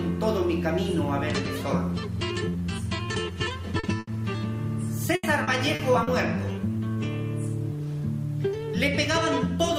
con todo mi camino a ver el sol. César Vallejo ha muerto. Le pegaban todos